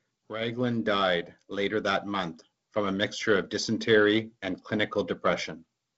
Raglan died later that month from a mixture of dysentery and clinical depression.